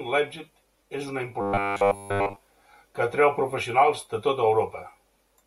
Leipzig és una important seu firal que atreu professionals de tot Europa.